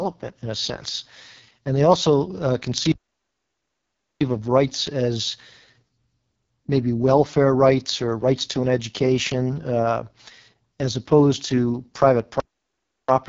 development, in a sense. And they also uh, conceive of rights as maybe welfare rights or rights to an education, uh, as opposed to private property